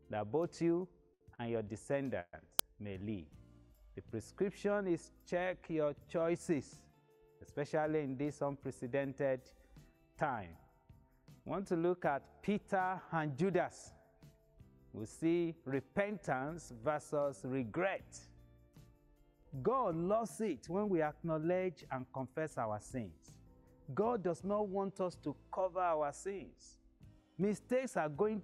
that both you and your descendants may live. The prescription is check your choices especially in this unprecedented time. We want to look at Peter and Judas. We see repentance versus regret. God loves it when we acknowledge and confess our sins. God does not want us to cover our sins. Mistakes are going